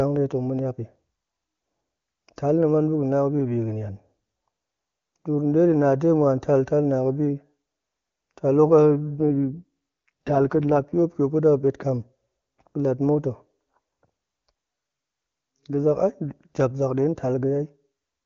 rang detong ma̱ niapi tal na̱ man ba̱ga̱ nabi ga̱nian degurum dedi dega̱ muan taltali, aga̱ bi tal hok lap tiop ga̱ pet kam pa̱ lat muk to, ga̱zak ai jap detong tal ga̱ ai,